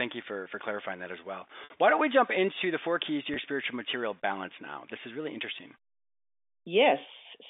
thank you for for clarifying that as well. Why don't we jump into the four keys to your spiritual material balance now? This is really interesting. Yes.